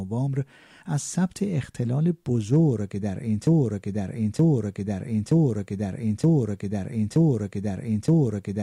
نوامبر از ثبت اختلال بزرگ در اینترنت